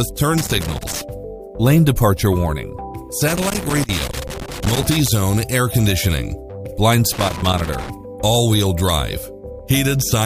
with turn signals, lane departure warning, satellite radio, multi-zone air conditioning, blind spot monitor, all-wheel drive, heated side